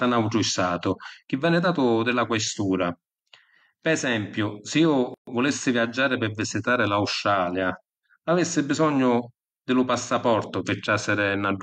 n’autru statu chi veni datu di la questura. Pi esempiu si’ iu vulissi viaggiari pi visitari l’Australia, avissi bisognu di lu passaportu pi trasiri nta ddu